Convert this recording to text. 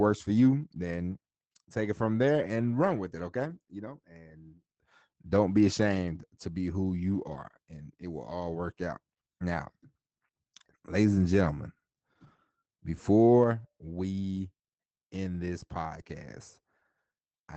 works for you, then take it from there and run with it. Okay, you know, and don't be ashamed to be who you are, and it will all work out. Now, ladies and gentlemen, before we end this podcast, I